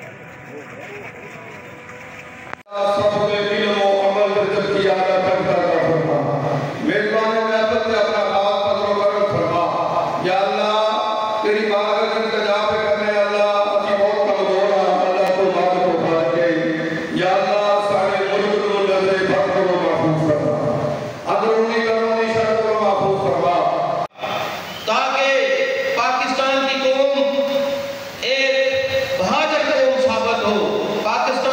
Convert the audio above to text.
Oh.